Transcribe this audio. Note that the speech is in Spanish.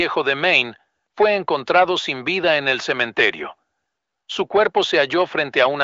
viejo de Maine, fue encontrado sin vida en el cementerio. Su cuerpo se halló frente a una